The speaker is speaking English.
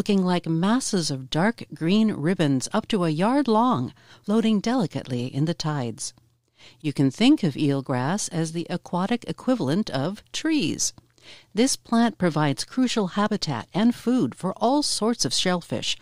looking like masses of dark green ribbons up to a yard long, floating delicately in the tides. You can think of eelgrass as the aquatic equivalent of trees. This plant provides crucial habitat and food for all sorts of shellfish,